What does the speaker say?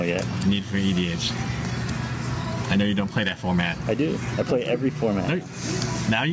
yet. Need for EDH. I know you don't play that format. I do. I play every format. now you